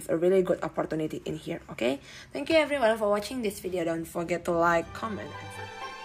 is a really good opportunity in here, okay? Thank you everyone for watching this video. Don't forget to like, comment, and